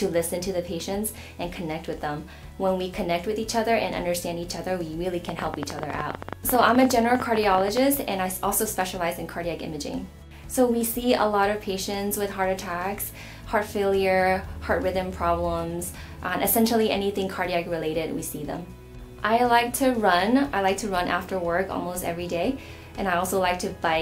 to listen to the patients and connect with them. When we connect with each other and understand each other, we really can help each other out. So I'm a general cardiologist and I also specialize in cardiac imaging. So we see a lot of patients with heart attacks, heart failure, heart rhythm problems, uh, essentially anything cardiac related, we see them. I like to run. I like to run after work almost every day. And I also like to bike